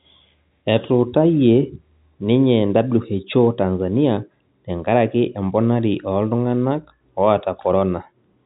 Etuutaie ninye WHO Tanzania tenkaraki emponari olntung'ana oota korona